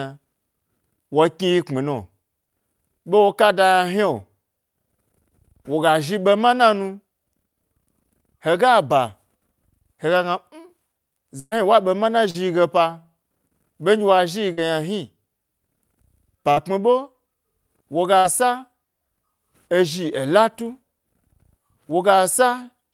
yna wo kni yi kpmi no ɓe wo kada yna hnio, woga zhi ɓe mana nu, hega ba hega mm, zahni wa ɓe mana zhiyi ge pa ɓe ndye wa zhi yi ge hni, pa kpmi ɓe woga sa ezhi e latu, woga sa,